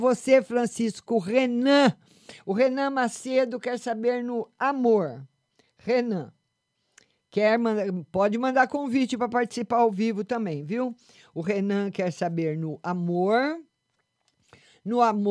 você, Francisco. Renan, o Renan Macedo quer saber no amor. Renan, quer manda, pode mandar convite para participar ao vivo também, viu? O Renan quer saber no amor no